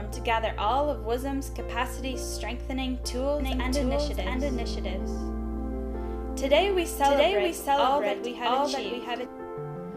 to gather all of WOSM's capacity strengthening tools and initiatives. Today we celebrate all that we have achieved.